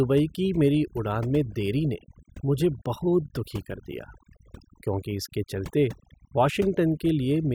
Dubai की मेरी उड़ान में देरी ने मुझे बहुत दुखी कर दिया क्योंकि इसके चलते वाशिंगटन के लिए